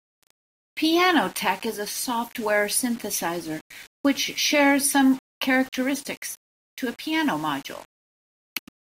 "Pianoteq" is a software synthesizer which share some characteristics to a piano module.